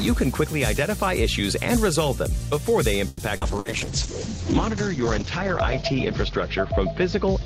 you can quickly identify issues and resolve them before they impact operations. Monitor your entire IT infrastructure from physical